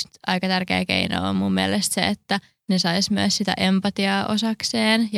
aika tärkeä keino on mun mielestä se, että ne saisi myös sitä empatiaa osakseen